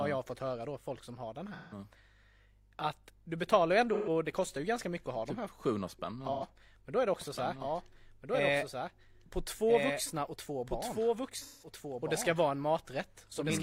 mm. jag har fått höra då, folk som har den här. Mm. Att du betalar ju ändå, det kostar ju ganska mycket att ha typ de här. 700 spänn. Ja, men då är det också så här. Eh, på två vuxna och två barn. Och det ska vara en maträtt som mm.